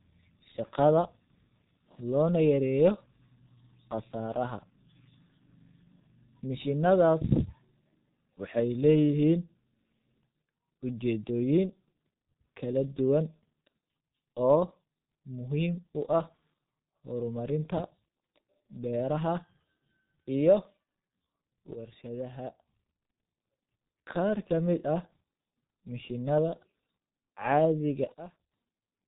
shaqada loona yareeyo khasaraha, mishinadaas waxeey leeyihiin ujeedoyin kala duwan oo muhiim u ah hor marinta beeraha iyo warshadaha, qaar kamid ah mishinada caadiga ah